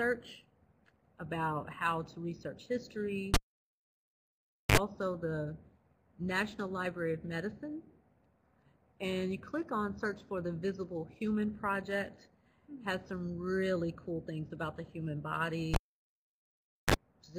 research, about how to research history. also the National Library of Medicine. And you click on search for the Visible Human Project has some really cool things about the human body